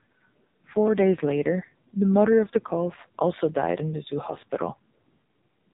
Four days later, the mother of the calf also died in the zoo hospital.